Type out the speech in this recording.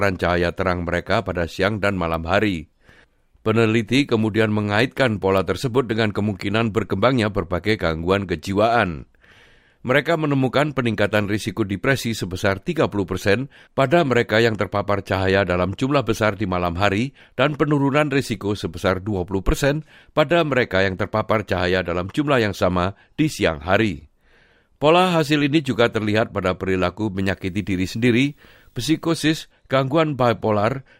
cahaya terang mereka pada siang dan malam hari. Peneliti kemudian mengaitkan pola tersebut dengan kemungkinan berkembangnya berbagai gangguan kejiwaan mereka menemukan peningkatan risiko depresi sebesar 30 persen pada mereka yang terpapar cahaya dalam jumlah besar di malam hari dan penurunan risiko sebesar 20 persen pada mereka yang terpapar cahaya dalam jumlah yang sama di siang hari. Pola hasil ini juga terlihat pada perilaku menyakiti diri sendiri, psikosis, gangguan bipolar,